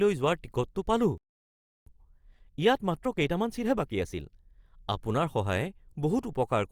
যোৱাৰ টিকটটো পালোঁ। ইয়াত মাত্ৰ কেইটামান ছিটহে বাকী আছিল। আপোনাৰ সহায়ে বহুত উপকাৰ